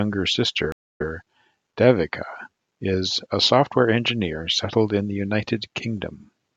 younger sister, Devika, is a software engineer settled in the United Kingdom.